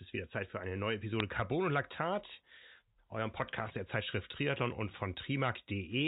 ist wieder Zeit für eine neue Episode Carbon und Laktat, eurem Podcast der Zeitschrift Triathlon und von trimark.de.